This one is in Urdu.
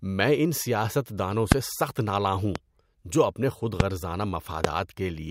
میں ان سیاست دانوں سے سخت نالاں ہوں جو اپنے خود غرضانہ مفادات کے لیے